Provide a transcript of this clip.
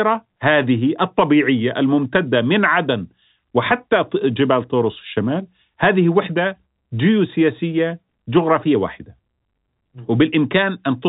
هذه الطبيعية الممتدة من عدن وحتى جبال طورس في الشمال هذه وحدة جيوسياسية جغرافية واحدة وبالإمكان أن